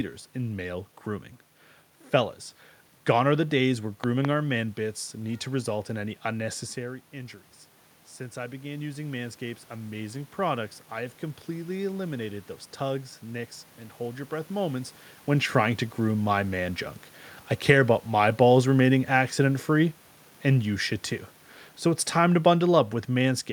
leaders in male grooming fellas Gone are the days where grooming our man bits need to result in any unnecessary injuries. Since I began using Manscaped's amazing products, I have completely eliminated those tugs, nicks, and hold your breath moments when trying to groom my man junk. I care about my balls remaining accident free, and you should too. So it's time to bundle up with Manscaped